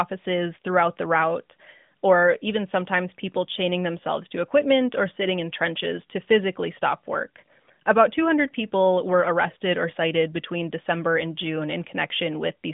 offices throughout the route, or even sometimes people chaining themselves to equipment or sitting in trenches to physically stop work. About 200 people were arrested or cited between December and June in connection with these